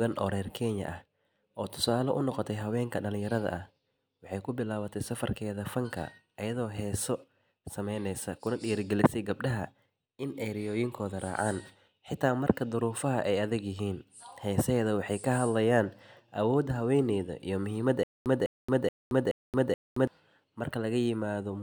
waxeey ku bilaawde safarkeeda heesaha, heesaheeda waxeey kashekeyan awooda habeenka, waxeey waxeey